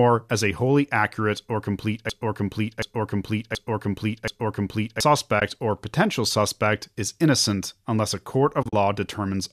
nor as a wholly accurate or complete suspect or potential suspect is innocent unless a court of law determines